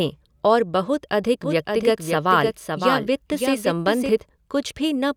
और बहुत अधिक व्यक्तिगत सवाल या वित्त से संबंधित कुछ भी न